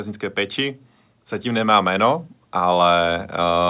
zákaznické péči zatím nemá jméno, ale uh,